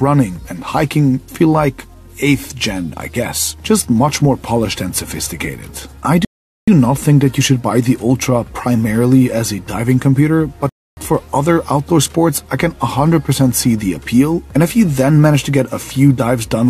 running and hiking feel like 8th gen, I guess, just much more polished and sophisticated. I do not think that you should buy the Ultra primarily as a diving computer, but for other outdoor sports, I can 100% see the appeal, and if you then manage to get a few dives done